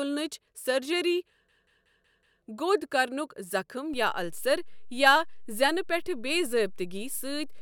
تُلنٕچ surgery گود کرنُکھ زخم یا السر، یا زینہٕ پٮ۪ٹھٕ بے ضٲبطگی سۭتۍ